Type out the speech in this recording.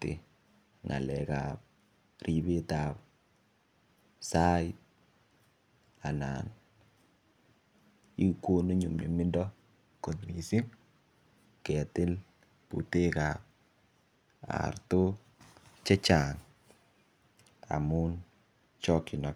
ng'alekab ribet ab sait anan konu nyumnyumindo kot missing ketil buteek ab artok chechang' amun chokchinokse